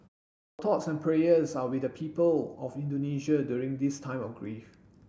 thoughts and prayers are with the people of Indonesia during this time of grief